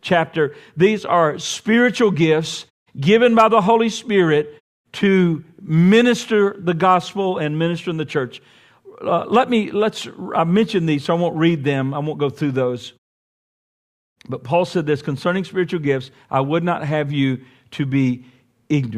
chapter, these are spiritual gifts given by the Holy Spirit to minister the gospel and minister in the church uh, let me, let's, I mentioned these, so I won't read them. I won't go through those. But Paul said this concerning spiritual gifts, I would not have you to be ignorant.